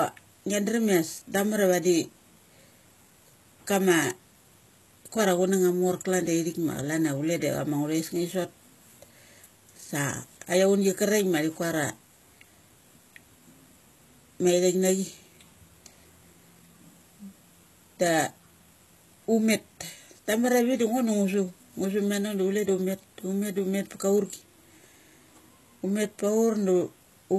ngia drem ia stam maria vadi kama kuar an chunang ama mor kan da ithik ma chalan da chama nguthis thisot da um met. Sta mar avik da ngo du ngu su. Ngu su mano du chule da um met da umet pa kaurki. Um met pa ur da um